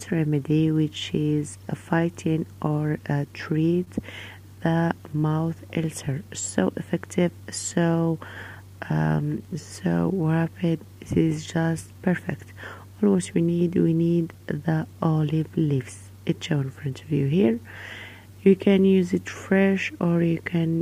remedy which is a fighting or a treat the mouth ulcer. So effective, so um, so rapid. This is just perfect. All what we need, we need the olive leaves. It's shown in front of you here. You can use it fresh or you can